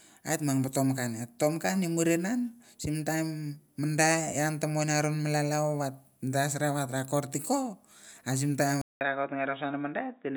et tomkan, eh tomkan i murehin simtaim minda ian tamon iron me lalay me dast tara takor tiko simtaim wah etrokot et